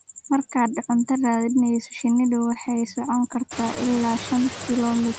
Markaad cunto raadinayso, shinnidu waxay socon kartaa ilaa shan kiiloomitir